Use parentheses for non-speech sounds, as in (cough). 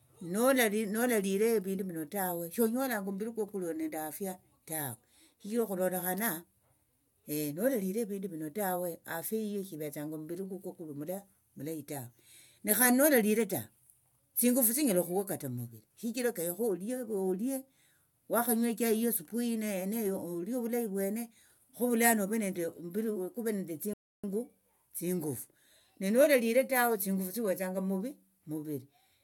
Nolali nolalire evindu vino tawe shonyolanga omumbiri kwo kuli nende afia tawe shichira okhulondokhana (hesitation) nolalire evindu vino tawe afia yiyo shivetsanga omumbiri kukwo kuli omulayi tawe nekhandi nolalire tawe tsingufu tsinyala okhuwa kata muviri shichira kenyekha olie olie wakhanywa echai yiyo supui (hesitation) olie ovulai vwene khovulano ove nende omumbiri kuve nende tsingu tsingufu nenolalire tawe tsingufu tsiwetsanga muvi muviri